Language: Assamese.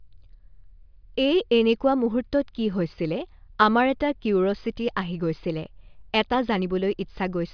এ এনেকুৱা মুহূৰ্তত কি হৈছিলে আমাৰ এটা কিউৰিঅছিটি আহি গৈছিলে এটা জানিবলৈ ইচ্ছা